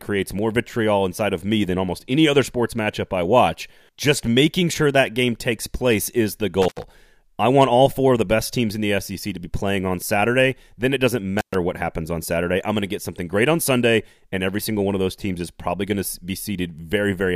creates more vitriol inside of me than almost any other sports matchup I watch, just making sure that game takes place is the goal. I want all four of the best teams in the SEC to be playing on Saturday. Then it doesn't matter what happens on Saturday. I'm going to get something great on Sunday, and every single one of those teams is probably going to be seeded very, very